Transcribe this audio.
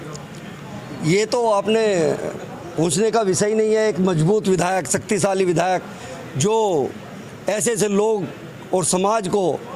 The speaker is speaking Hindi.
ये तो आपने पूछने का विषय ही नहीं है एक मजबूत विधायक शक्तिशाली विधायक जो ऐसे ऐसे लोग और समाज को